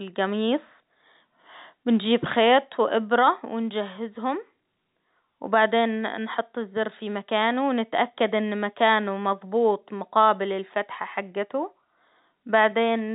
بالقميص، بنجيب خيط وإبرة ونجهزهم، وبعدين ن- نحط الزر في مكانه ونتأكد إن مكانه مظبوط مقابل الفتحة حقته، بعدين